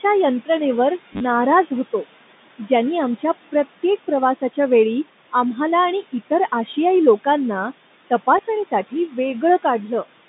यंत्रणेवर नाराज होतो, ज्यांनी आमच्या प्रत्येक प्रवासाच्या वेळी आम्हाला आणि इतर आशियाई लोकांना तपासणीसाठी वेगळं काढलं.